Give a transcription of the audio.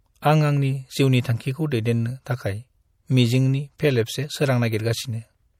आं आंनि जिउनि थांखिखौ दैदेन्नो थाखाय मिजिंनि फेरलेबसे सोरां नागिरगासिनो।